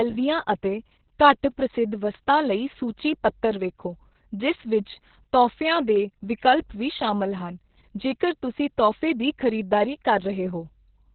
ਬਦਲਵੀਆਂ ਅਤੇ ਘੱਟ ਪ੍ਰਸਿੱਧ ਵਸਤਾਂ ਲਈ ਸੂਚੀ ਪੱਤਰ ਵੇਖੋ, ਜਿਸ ਵਿੱਚ ਤੋਹਫ਼ਿਆਂ ਦੇ ਵਿਕਲਪ ਵੀ ਸ਼ਾਮਲ ਹਨ, ਜੇਕਰ ਤੁਸੀਂ ਤੋਹਫ਼ੇ ਦੀ ਖ਼ਰੀਦਦਾਰੀ ਕਰ ਰਹੇ ਹੋ।